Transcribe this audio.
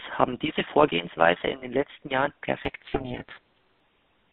haben diese Vorgehensweise in den letzten Jahren perfektioniert.